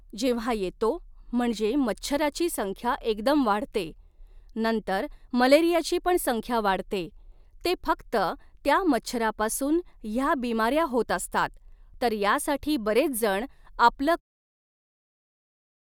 जेव्हा येतो म्हणजे मच्छराची संख्या एकदम वाढते नंतर मलेरियाची पण संख्या वाढते ते फक्त त्या मच्छरापासून ह्या बिमाऱ्या होत असतात तर यासाठी बरेच जण आपलं कछवा जाळतात अगरबत्त्या